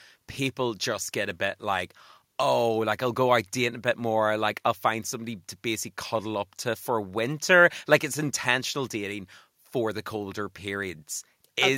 people just get a bit like, oh, like I'll go out dating a bit more. Like I'll find somebody to basically cuddle up to for winter. Like it's intentional dating for the colder periods. Is